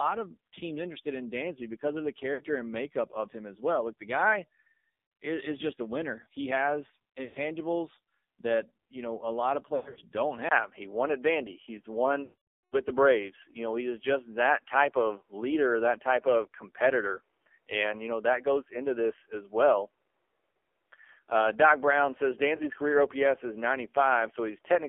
of teams interested in Dansby because of the character and makeup of him as well. Look, the guy is, is just a winner. He has intangibles that you know a lot of players don't have. He won at Vandy. He's won Braves. You know, he is just that type of leader, that type of competitor, and you know that goes into this as well. Uh, Doc Brown says Dansby's career OPS is 95, so he's technically